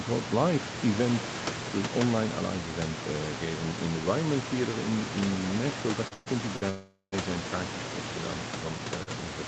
groot live event, dus online live event eh, geven in de Ryman Theater in Nashville. Daar kunt u bij zijn. Kaartjes kosten dan van eh, ongeveer